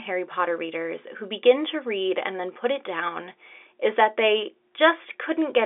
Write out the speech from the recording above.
Harry Potter readers who begin to read and then put it down is that they just couldn't get